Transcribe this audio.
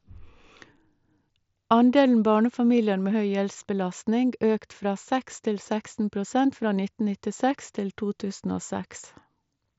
Andelen barnefamilier med høy gjeldsbelastning økt fra 6 til 16 prosent fra 1996 til 2006.